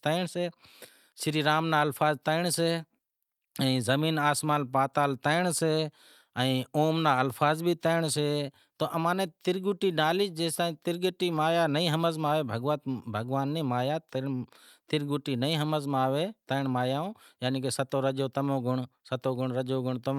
ترن سیں، سری رام را الفاظ ترن سیں، ائیں زمین آسمان پاتال ترن سئے، ائیں اوم را الفاظ بھی ترن سئے، تو اماں نیں ترگٹی نالیج، ترگٹی مایا نہیں ھمز میں آوے بھگوان نیں مایا ترگٹی نہیں ھمز میں آوے ترن مایاوں یعنی ستو، رجو، تمو، ستو گنڑ، رجو گنڑ، تمو